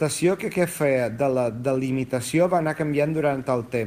que aquest feia de la delimitació va anar canviant durant el